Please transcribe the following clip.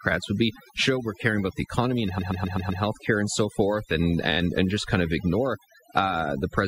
would be show we're caring about the economy and healthcare and so forth, and and and just kind of ignore uh, the president